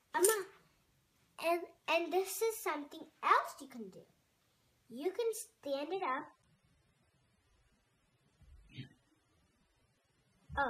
and, and this is something else you can do. You can stand it up. Oh,